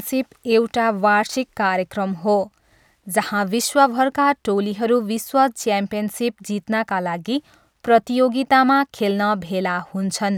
एउटा वार्षिक कार्यक्रम हो जहाँ विश्वभरका टोलीहरू विश्व च्याम्पियनसिप जित्नाका लागि प्रतियोगितामा खेल्न भेला हुन्छन्।